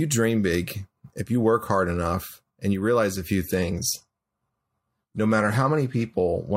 dream big, if you work hard enough, and you realize a few things, no matter how many people want